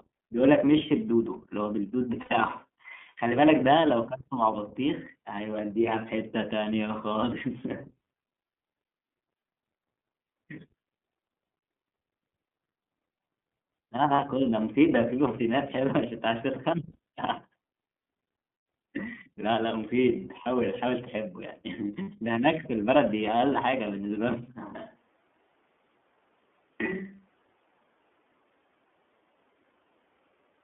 بيقول لك مش بدوده اللي هو بالدود بتاعه خلي بالك ده لو كان مع بطيخ هيوديها في حته تانية خالص لا لا كل ده مفيد ده فيه بروتينات حلوه مش انت عايز تتخن لا لا مفيد حاول حاول تحبه يعني ده هناك في البلد دي اقل حاجه بالنسبه لنا